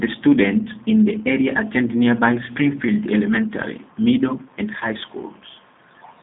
the students in the area attend nearby Springfield Elementary, Middle, and High Schools.